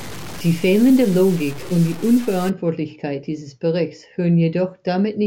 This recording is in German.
Die fehlende Logik und die Unverantwortlichkeit dieses Berichts hören jedoch damit